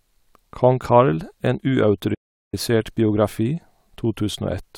"Kong Carl, en uautorisert biografi", 2001.